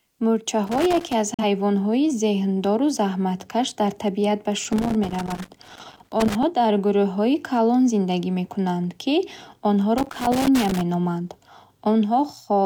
Мӯрчаҳо яке аз ҳайвонҳои зеҳндору заҳматкаш дар табиат ба шумор мераванд. Онҳо дар гурӯҳҳои калон зиндагӣ мекунанд, ки онҳоро колония меноманд. Онҳо хок,